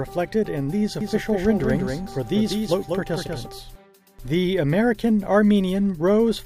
reflected in these official renderings for these float participants. The American Armenian Rose